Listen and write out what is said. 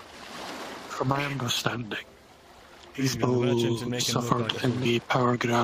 From my understanding, these people suffered like in a power grab